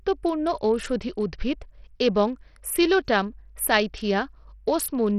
গুরুত্বপূর্ণ ঔষধি উদ্ভিদ এবং সিলোটাম, সাইথিয়া, ওসমুন্ডা,